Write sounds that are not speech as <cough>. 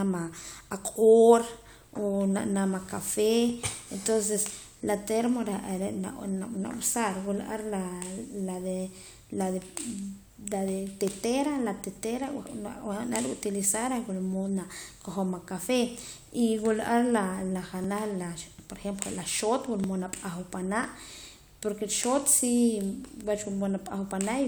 a q'oor o na naam a kapee entonces la termo re' reh are' na b'anam usar wula ar <hesitation> la de la de tetera nab'an ar utilizar reh wula mood na qojoom a kapee y wula ar la janaj la por ejemplo je' la xoot wula mood na p'ajwa panaa' porque xoot sí wach wula mood na p'ajwa panaa' y